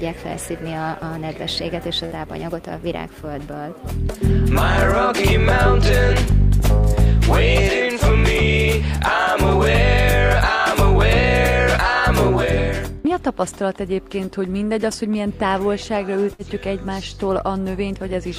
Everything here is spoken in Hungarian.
felszívni a, a nedvességet és a tápanyagot a virágföldből. My Rocky Mountain, waiting for me. I tapasztalat egyébként, hogy mindegy az, hogy milyen távolságra ültetjük egymástól a növényt, vagy ez is